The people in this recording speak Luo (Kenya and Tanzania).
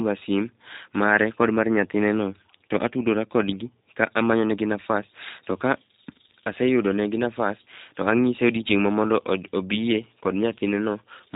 simu mare, kod mar nyathine no, to atudora kodgi ka amanyonegi nafas. To ka aseyudo negi nafas, to anyise odiechieng' ma mondo obiye kod nyathineno.